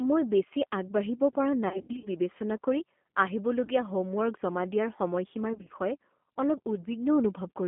মই বেছি আগবাঢ়িব পৰা নাই বুলি বিবেচনা কৰি আহিবলগীয়া হোমৱৰ্ক জমা দিয়াৰ সময়সীমাৰ বিষয়ে অলপ উদ্বিগ্ন অনুভৱ